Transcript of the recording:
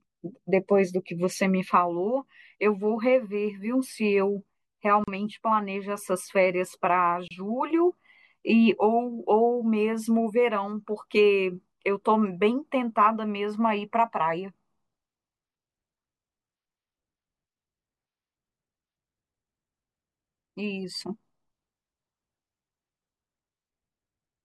depois do que você me falou, eu vou rever, viu, se eu realmente planejo essas férias para julho e ou, ou mesmo o verão, porque eu estou bem tentada mesmo a ir para a praia. Isso.